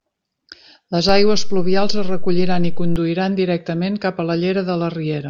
Les aigües pluvials es recolliran i conduiran directament cap a la llera de la riera.